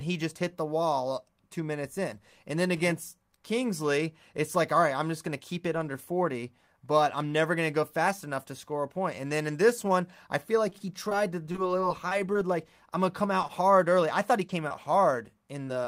he just hit the wall two minutes in. And then against Kingsley, it's like, all right, I'm just going to keep it under 40 but I'm never going to go fast enough to score a point. And then in this one, I feel like he tried to do a little hybrid, like I'm going to come out hard early. I thought he came out hard in the